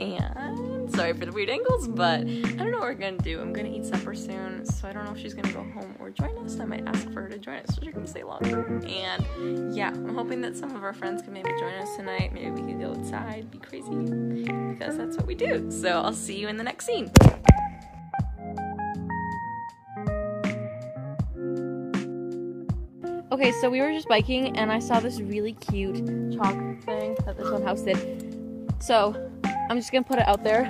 and Sorry for the weird angles, but I don't know what we're gonna do. I'm gonna eat supper soon, so I don't know if she's gonna go home or join us. I might ask for her to join us so she can stay longer. And yeah, I'm hoping that some of our friends can maybe join us tonight. Maybe we could go outside, be crazy, because that's what we do. So I'll see you in the next scene. Okay, so we were just biking and I saw this really cute chalk thing that this one house did. So I'm just gonna put it out there.